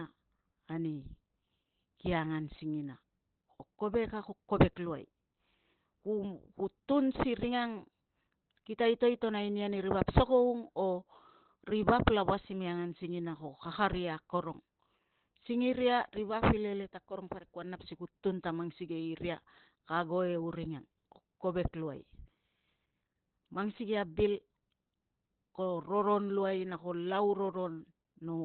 ani ki angan singina. Ko kovek a ko kovek luai, ku tun si ring ang kita itoitonai nia ani ri vap soloung o ri vap lava kime angan singina ko kakaria akorong. Singiria ri vap i lelet akorong parik kupa angkuai si tun ta mang sikei iria, ka atto e uring ang ko kovek luai. Mang sikei a bil ko roron na ko lau roron no